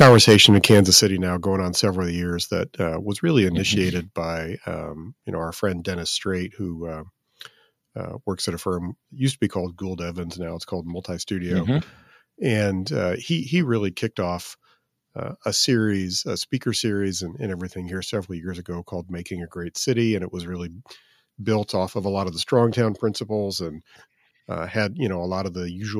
conversation in Kansas City now going on several years that uh, was really mm-hmm. initiated by, um, you know, our friend Dennis Strait, who uh, uh, works at a firm used to be called Gould Evans, now it's called Multistudio, mm-hmm. and uh, he he really kicked off. Uh, a series, a speaker series, and, and, everything here several years ago called "Making a Great City," and it was really built off of a lot of the Strongtown principles and uh, had you know a lot of the usual